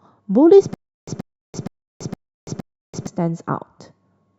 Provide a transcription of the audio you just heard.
bullies pick stands out